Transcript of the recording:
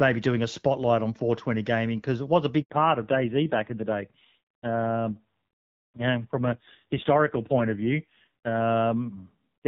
maybe doing a spotlight on 420 gaming because it was a big part of DayZ back in the day. Um, from a historical point of view, um,